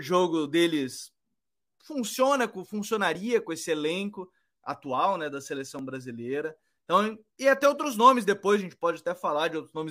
de jogo deles funciona, funcionaria com esse elenco atual né, da seleção brasileira. Então, e até outros nomes depois, a gente pode até falar de outros nomes